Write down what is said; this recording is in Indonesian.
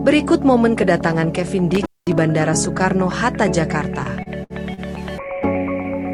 Berikut momen kedatangan Kevin Bandara Soekarno-Hatta, Jakarta.